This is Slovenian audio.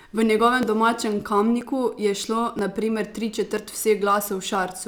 V njegovem domačem Kamniku je šlo, na primer, tri četrt vseh glasov Šarcu.